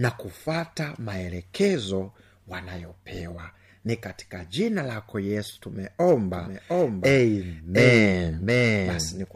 na kufata maelekezo wanayopewa ni katika jina lako yesu tumeomba amen basi ni